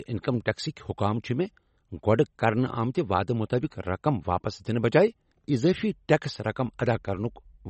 income ٹیکسٕکۍ حکام چھ مےٚ گۄڑٕ کرنہٕ آمتہ وعدٕ مطٲبق رقم واپس دنہٕ بجایہ اضٲفی ٹکس رقم ادا کرنک